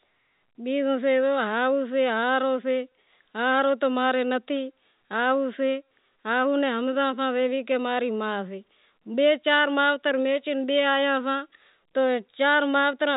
بیزو سے ہائو سے، ہاہرو سے، ہاہرو تو ماں رو نتھیہائو سے ہائو نی ہمزاں کہ ماں ری ما سے بئے چار مائترا میچے ڈے آیاساں تو چار مائتراں